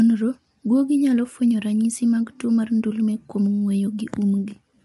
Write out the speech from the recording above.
Nonro: Gwogi nyalo fwenyo ranyisi mag tuo mar ndulme kuom ng’weyo gi umgi